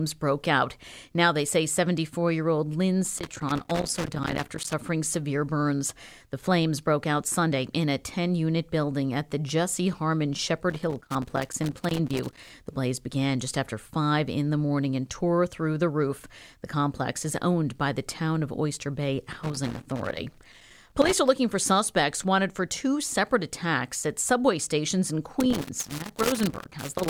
broke out. Now they say 74 year old Lynn Citron also died after suffering severe burns. The flames broke out Sunday in a 10 unit building at the Jesse Harmon Shepherd Hill complex in Plainview. The blaze began just after 5 in the morning and tore through the roof. The complex is owned by the town of Oyster Bay Housing Authority. Police are looking for suspects wanted for two separate attacks at subway stations in Queens. Mac Rosenberg has the